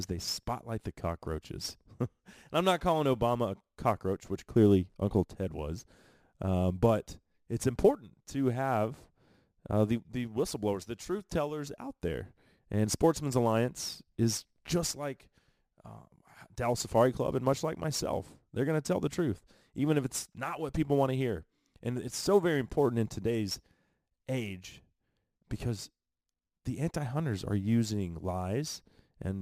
they spotlight the cockroaches. and I'm not calling Obama a cockroach, which clearly Uncle Ted was, um, but it's important to have uh, the the whistleblowers, the truth tellers out there. And Sportsmen's Alliance is just like uh, Dallas Safari Club and much like myself, they're going to tell the truth even if it's not what people want to hear. And it's so very important in today's age because the anti hunters are using lies and